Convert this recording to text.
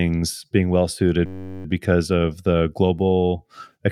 things being well suited because of the global